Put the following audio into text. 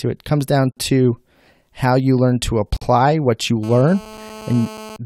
to. It comes down to how you learn to apply what you learn and